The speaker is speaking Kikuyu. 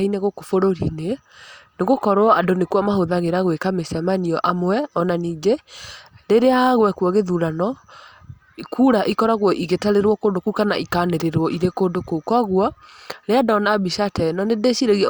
gũkũ bũrũri-inĩ, nĩ gũkorwo andũ nĩ kuo mahũthagĩra gwĩka mĩcemanio amwe. Ona ningĩ, rĩrĩa gwekwo gĩthurano, kura ikoragwo igĩtarĩrwo kũndũ kũu kana ikanĩrĩrwo irĩ kũndũ kũu. Koguo, rĩrĩa ndona mbica ta ĩno, nĩ ndĩciragia